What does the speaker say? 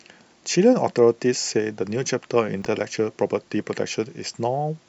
Chilean authorities say the new chapter intellectual property protection is now